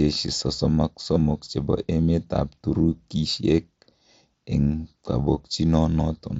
33 chebo emet ab Turuikiek en kobogkinoton.